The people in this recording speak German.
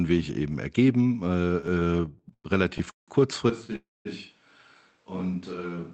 Weg eben ergeben, äh, äh, relativ kurzfristig. Und äh, ja, ich bin auf jeden